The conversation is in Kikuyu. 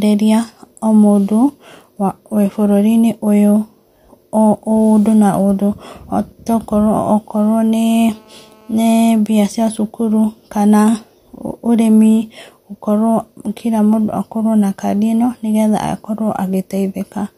o mũndũ wĩ bũrũri-inĩ ũyũ o ũndũ na ũndũ, tokorwo okorwo nĩ nĩ bia cia cukuru, kana ũrĩmi gũkorwo kira mũndũ akorwo ena kandi ino nĩgetha akorwo akĩteithĩka